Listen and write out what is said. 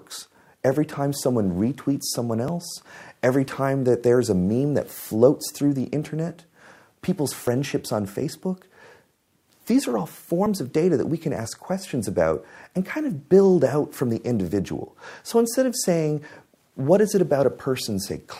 Every time someone retweets someone else, every time that there's a meme that floats through the internet, people's friendships on Facebook, these are all forms of data that we can ask questions about and kind of build out from the individual. So instead of saying, what is it about a person, say,